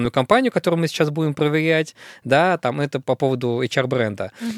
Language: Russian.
кампанию, которую мы сейчас будем проверять, да, там это по поводу HR-бренда.